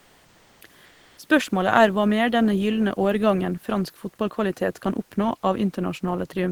Spørsmålet er hva mer denne gylne årgangen fransk fotballkvalitet kan oppnå av internasjonale